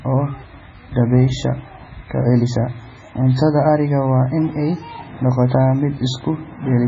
oo dabeysha ka celisa. Cuntada ariga waa in ay noqotaa mid isku